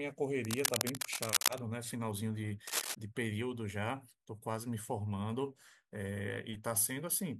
minha correria, tá bem puxado, né? Finalzinho de, de período já, tô quase me formando, é, e tá sendo assim,